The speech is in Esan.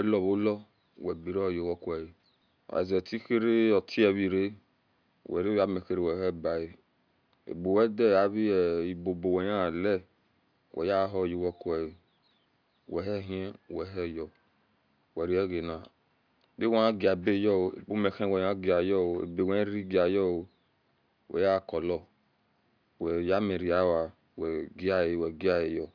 lovolo webi ouwe oze tin khe okivra weovmisler wehibae abuwedie avi bo bo wehiyala weyiuhoa uwekue wehie yo werogani duwehi gabeyao ebumihi wehigayo abeuwe hirenegayo weyekola wemica wegae wegae yo